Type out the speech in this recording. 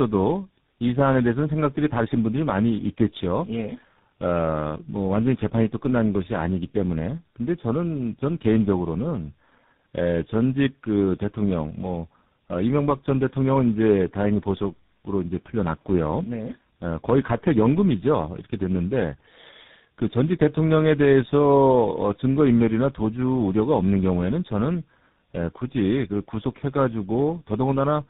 이 사안에 대해서는 생각들이 다르신 분들이 많이 있겠죠. 예. 어, 뭐 완전히 재판이 또 끝난 것이 아니기 때문에 근데 저는 전 개인적으로는 에, 전직 그 대통령 뭐 어, 이명박 전 대통령은 이제 다행히 보석으로 이제 풀려났고요. 네. 에, 거의 가택 연금이죠. 이렇게 됐는데 그 전직 대통령에 대해서 어, 증거 인멸이나 도주 우려가 없는 경우에는 저는 에, 굳이 그 구속해 가지고 더더군다나